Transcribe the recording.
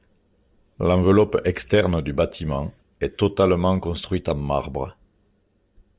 L'enveloppe externe du bâtiment est totalement construite en marbre.